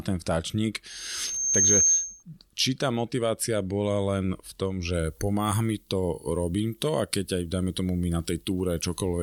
ten vtáčnik Takže či tá motivácia bola len v tom, že pomáha mi to, robím to a keď aj, dajme tomu, mi na tej túre čokoľvek